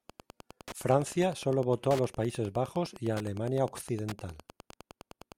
Francia sólo votó a los Países Bajos y a Alemania Occidental.